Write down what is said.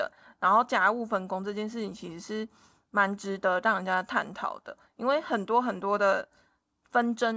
等，然后家务分工这件事情其实是蛮值得让人家探讨的，因为很多很多的纷争